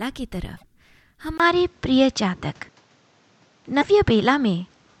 की तरफ हमारे प्रिय जातक नव्य बेला में